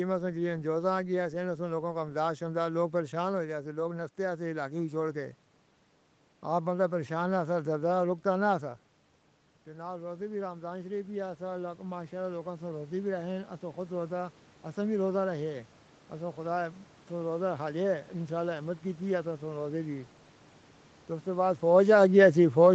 ٹیم اسیں جیݨ جوتیں آگی اسیں لوگوں کو امداشت ہمدا لوگ پریشان ہوئی رہا تھا، لوگ نہ تے ایسے علاقے کو چھوڑ کے۔ آپ بندہ پریشان ہوتا درد کا رُکتی نہ تھا۔ کے نال روزی بھی رمضان شریف بھی آسا لوک ماشاءاللہ لوکاں سُں روزی بھی رہے ہیں۔ اسیں خود روزہ— اسیں بھی روزہ رہے۔ اسیں خدا سو روزہ حالی ہے۔ انشاءاللہ احمد کیتی آتا روزے دی۔ تو اُس سے بعد فوج آگی ایسی فوج